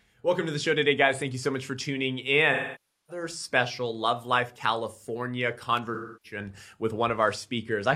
Welcome to the show today, guys. Thank you so much for tuning in. special Love Life California conversation with one of our speakers. I